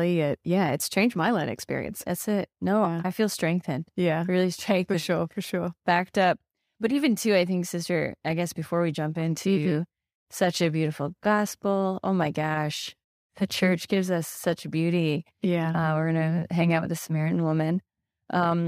It, yeah, it's changed my learning experience. That's it. No, yeah. I feel strengthened. Yeah. Really strengthened. For sure. For sure. Backed up. But even too, I think, sister, I guess before we jump into mm-hmm. such a beautiful gospel, oh my gosh, the church gives us such beauty. Yeah. Uh, we're going to hang out with the Samaritan woman. Um,